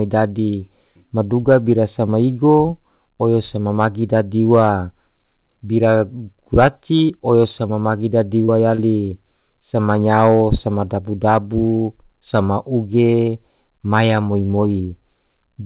dadi madunga bira sama igo oyo sema magi dadi ua bira kuraci oyo sama magi dadi ua yali sema nyao sama dabu dabu, sama uge maya moi moi